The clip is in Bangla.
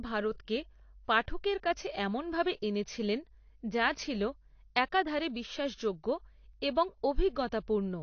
ভারতকে পাঠকের কাছে এমনভাবে এনেছিলেন যা ছিল একাধারে বিশ্বাসযোগ্য এবং অভিজ্ঞতাপূর্ণ।